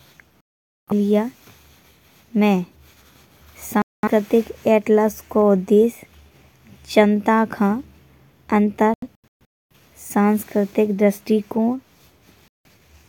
ऑस्ट्रेलिया में सांस्कृतिक एटलस को देश चिंता खा अंतर सांस्कृतिक दृष्टिकोण।